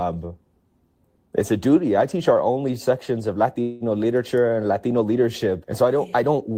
it's a duty. I teach our only sections of Latino literature and Latino leadership. And so I don't I don't